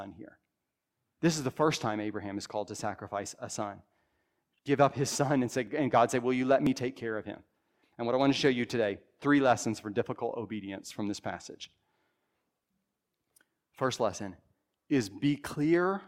here. This is the first time Abraham is called to sacrifice a son. Give up his son and say, and God said, Will you let me take care of him? And what I want to show you today, three lessons for difficult obedience from this passage. First lesson is be clear